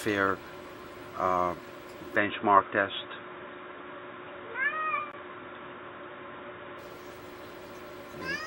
fair uh, benchmark test